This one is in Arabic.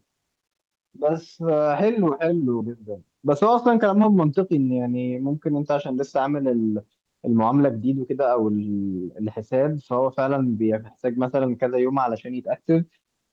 بس آه، حلو حلو جدا بس هو اصلا كلامهم منطقي ان يعني ممكن انت عشان لسه عامل ال- المعامله جديد وكده او ال- الحساب فهو فعلا بيحتاج مثلا كذا يوم علشان يتاكتف